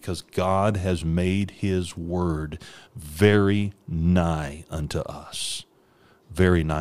because God has made his word very nigh unto us. Very nigh